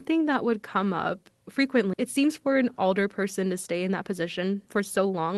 something that would come up frequently it seems for an older person to stay in that position for so long,